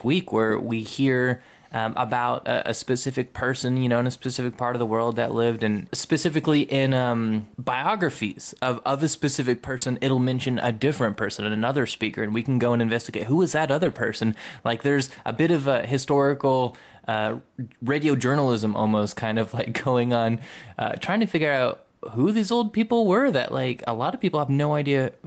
week where we hear um, about a, a, specific person, you know, in a specific part of the world that lived, and specifically in um, biographies of, of a specific person, it'll mention a different person and another speaker, and we can go and investigate who was that other person. Like, there's a bit of a historical uh, radio journalism almost kind of like going on, uh, trying to figure out who these old people were that like a lot of people have no idea